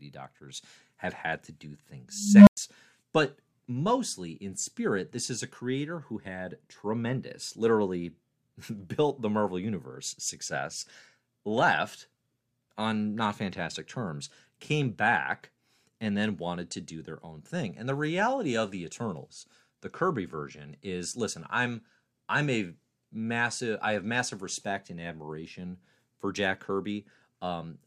doctors have had to do things But mostly in spirit, this is a creator who had tremendous, literally built the Marvel Universe success, left on not fantastic terms, came back, and then wanted to do their own thing. And the reality of the Eternals, the Kirby version, is listen, I'm I'm a massive. I have massive respect and admiration for Jack Kirby. Um,